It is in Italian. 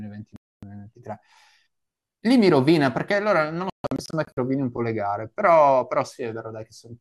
2022-2023. Lì mi rovina, perché allora, non lo so, mi sembra che rovini un po' le gare, però, però sì, è vero, dai, che sono un